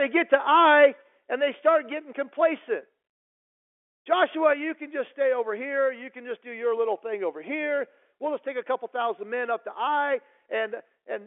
they get to Ai and they start getting complacent. Joshua, you can just stay over here. You can just do your little thing over here. We'll just take a couple thousand men up to Ai and and